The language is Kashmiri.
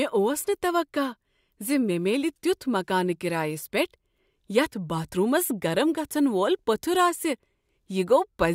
اوس نہ توقع ز مےٚ میلہِ تیتھ مکانہ کرایس پیٹھ یتھ باتھ رومس گرم گژھن وول پتھٕر آسہ، یہ گو